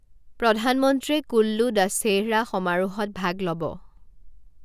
প্ৰধানমন্ত্ৰীয়ে কুল্লূ দশেহৰা সমাৰোহত ভাগ ল'ব